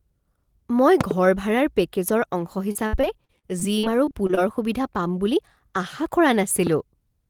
মই ঘৰ ভাড়াৰ পেকেজৰ অংশ হিচাপে জিম আৰু পুলৰ সুবিধা পাম বুলি আশা কৰা নাছিলোঁ।